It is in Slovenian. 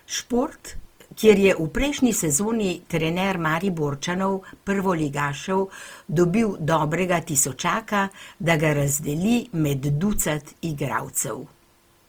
Šport, kjer je v prejšnji sezoni trener Mariborčanov, prvoligašev, dobil dobrega tisočaka, da ga razdeli med ducat igralcev.